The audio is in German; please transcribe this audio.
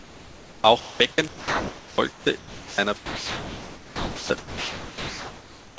Auch Beckenkamp folgte in seiner künstlerischen